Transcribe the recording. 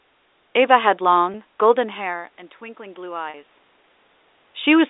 Ava had long, golden hair and twinkling blue eyes. She was